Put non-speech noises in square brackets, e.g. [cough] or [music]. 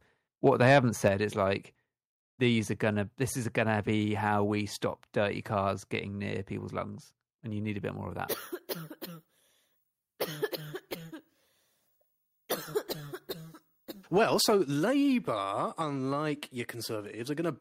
what they haven't said is like, these are gonna this is gonna be how we stop dirty cars getting near people's lungs and you need a bit more of that [coughs] well, so Labour, unlike your Conservatives, are going to